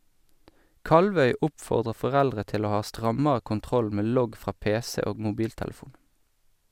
Kalvøy oppfordrer foreldre til å ha strammere kontroll med logg fra pc og mobiltelefon.